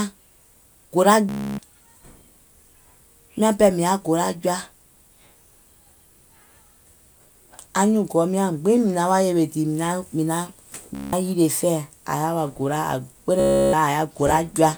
golà miàŋ pɛɛ mìŋ yaà golà jɔa, anyuùŋ gɔuim nyàŋ gbiŋ mìŋ wa yèwè dìì mìŋ naŋ naŋ yìlè fɛ̀ɛ̀ àŋ yaà wa golà, àŋ kpɛlɛ golàa, àŋ yaȧ golà jɔa.